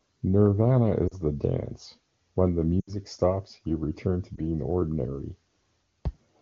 Nirvana is the dance; when the music stops, you return to being ordinary.